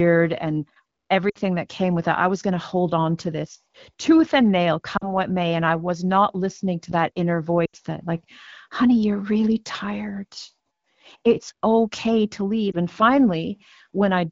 and everything that came with it. I was going to hold on to this tooth and nail, come what may. And I was not listening to that inner voice that, like, honey, you're really tired. It's okay to leave. And finally, when I